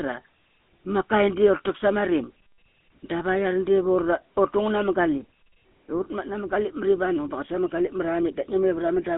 iara. Makai di urataqsa ma rim dap aiara di utu ngna ma galip uratmatna ma galip mat ivanu ba qasa ma galip mara mit da ngi ngiam I vara ma